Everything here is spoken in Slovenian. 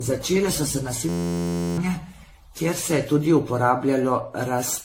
Začele so se nasilne kampanje, kjer se je tudi uporabljalo